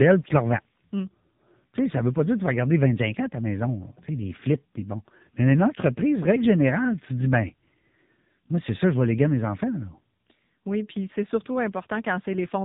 belle, puis tu la revends. Mm. sais Ça veut pas dire que tu vas garder 25 ans ta maison. Des flips, puis bon. Mais une entreprise, règle générale, tu dis, ben, moi, c'est ça, je vois les à mes enfants, là. Oui, puis c'est surtout important quand c'est les